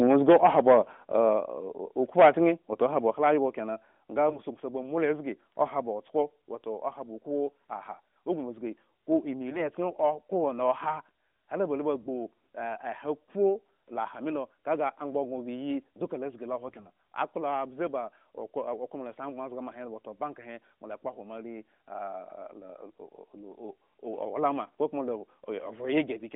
ŋwo zgi ohaba moasuknu bama lozgi oha ba otsko wato oha ba okpoaha. ogŋo zgi ko emiliyon achkena kowani oha ala ba lo ba gbu eha okhpoaha milo kaga amgbaŋ gŋo ba iyi duka lo zgi lo ahwo kena akpla abze ba okhro- okhro molasi amgbaŋ zga he wato abanke he mo ala kpo hwo moare oh owlama koko ma la vhre yigeri